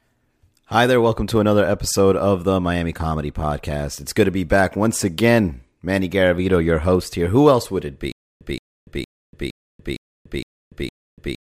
Hi there, welcome to another episode of the Miami Comedy Podcast. It's good to be back once again. Manny Garavito, your host here. Who else would it be?